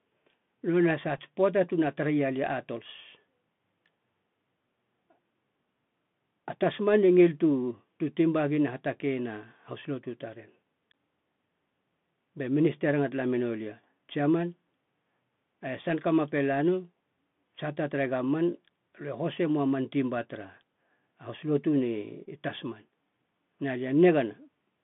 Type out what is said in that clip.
nonei has ats poata tu na tare ia lia atols. A tasman i ngil tu- tu timba gina hatakeien a hoslotu taren. Be minista e ranga tala menou lia, tsiaman e sankamap e la nou, tsata tere govman, alö e hose mou a man timba tara hoslotu na i tasman, na lia nigana.